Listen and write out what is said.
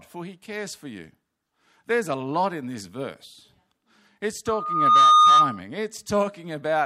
for He cares for you. There's a lot in this verse. It's talking about timing. It's talking about